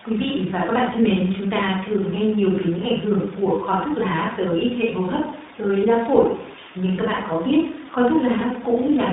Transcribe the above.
Quý vị và các bạn thân mến, chúng ta thường nghe nhiều về những ảnh hưởng của khói thuốc lá tới hệ hô hấp, tới la phổi. Nhưng các bạn có biết, khói thuốc lá cũng là